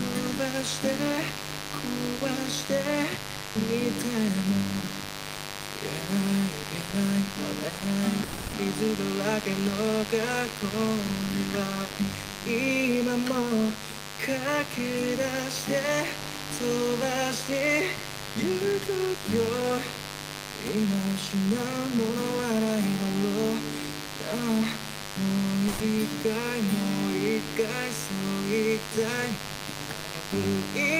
飛ばして壊して見ても消えない言えない枯れない傷だらけの過去には今も駆け出して飛ばしてゆくよ今失うものはないだろうな回もう一回そう言きたい前向い